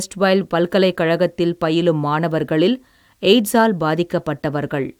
Westville பல்கலைக்கழகத்தில் பயிலும் மாணவர்களில் எய்ட்ஸ்ஸால் பாதிக்கப்பட்டவர்கள்.